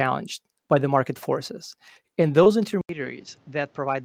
challenged by the market forces and those intermediaries that provide value